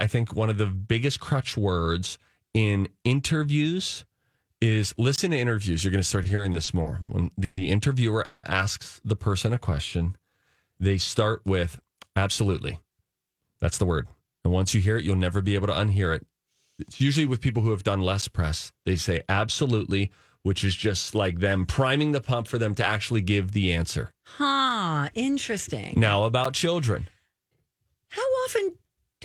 I think one of the biggest crutch words in interviews is listen to interviews. You're going to start hearing this more. When the interviewer asks the person a question, they start with absolutely. That's the word. And once you hear it, you'll never be able to unhear it. It's usually with people who have done less press. They say absolutely which is just like them priming the pump for them to actually give the answer. Huh, interesting. Now about children. How often